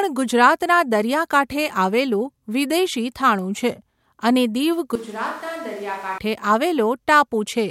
ગુજરાતના દરિયાકાંઠે આવેલું વિદેશી થાણું છે અને દીવ ગુજરાતના દરિયાકાંઠે આવેલો ટાપુ છે.